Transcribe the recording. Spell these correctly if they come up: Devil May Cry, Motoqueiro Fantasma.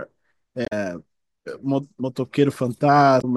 é, Mo- Motoqueiro Fantasma, May